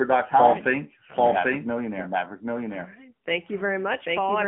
Maverickoffer.com, Paul right. Finck, the Maverick Millionaire. All right. Thank you very